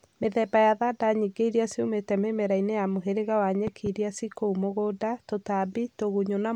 Mĩthemba ya thanda nyingĩ iria ciumĩte mĩmera-inĩ ya mũhĩrĩga wa nyeki iria ciĩ kũu mũgũnda, tũtambi, tũgunyũ na